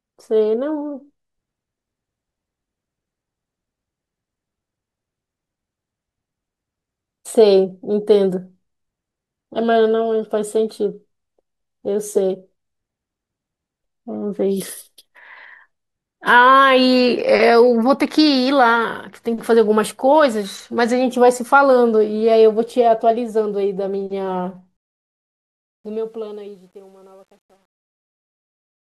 Sei, não. Sei, entendo. É, mas não faz sentido. Eu sei. Vamos ver isso. Ah, e eu vou ter que ir lá, que tem que fazer algumas coisas, mas a gente vai se falando e aí eu vou te atualizando aí da minha, do meu plano aí de ter uma nova cachorra.